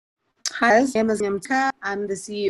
Hi guys, name is Kanya Mtsaka. I'm the CEO